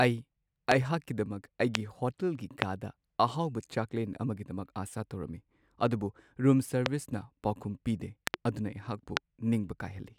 ꯑꯩ ꯑꯩꯍꯥꯛꯀꯤꯗꯃꯛ ꯑꯩꯒꯤ ꯍꯣꯇꯦꯜꯒꯤ ꯀꯥꯗ ꯑꯍꯥꯎꯕ ꯆꯥꯛꯂꯦꯟ ꯑꯃꯒꯤꯗꯃꯛ ꯑꯥꯁꯥ ꯇꯧꯔꯝꯃꯤ, ꯑꯗꯨꯕꯨ ꯔꯨꯝ ꯁꯔꯚꯤꯁꯅ ꯄꯥꯎꯈꯨꯝ ꯄꯤꯗꯦ ꯑꯗꯨꯅ ꯑꯩꯍꯥꯛꯄꯨ ꯅꯤꯡꯕ ꯀꯥꯏꯍꯜꯂꯤ꯫